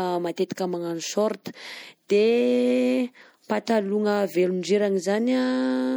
matetika magnano short, de patalogna velondriragna zany a